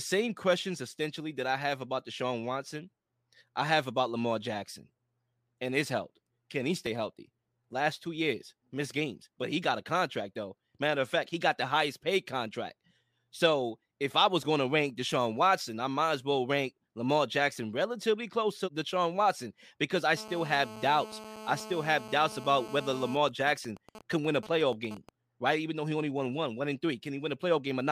same questions essentially that I have about Deshaun Watson, I have about Lamar Jackson and his health. Can he stay healthy? Last two years, missed games, but he got a contract though. Matter of fact, he got the highest paid contract. So if I was going to rank Deshaun Watson, I might as well rank Lamar Jackson relatively close to Deshaun Watson because I still have doubts. I still have doubts about whether Lamar Jackson can win a playoff game right? Even though he only won one, one in three. Can he win a playoff game or